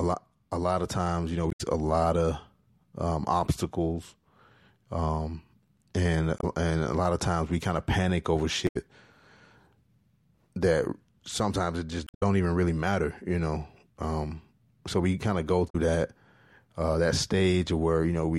lot a lot of times, you know, a lot of um, obstacles, um, and uh, and a lot of times we kind of panic over shit that that sometimes it just don't even really matter, you know. Um, so we kind of go that uh, that stage where you know we